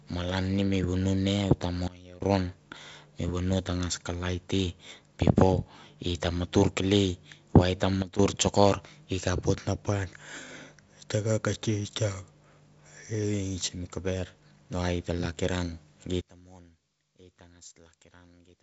malan ne mi vono ne o ta mo i aron, mi vono tangas kalai te before e ta mutur kelei va e ta mutur tsokor i kapoit na pan, tsanga ka tsentsang e i sim kamber va tlakiran i ta mon i tangas tlakiran geit